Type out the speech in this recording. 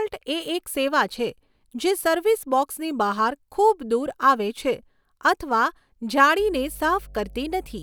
એ એક સેવા છે જે સર્વિસ બોક્સની બહાર ખૂબ દૂર આવે છે અથવા જાળીને સાફ કરતી નથી.